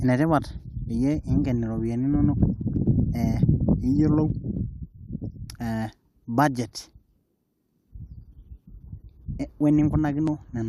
enetipat peyie iinken ropiyiani inonok ee piiyolou budget weninkunakino nena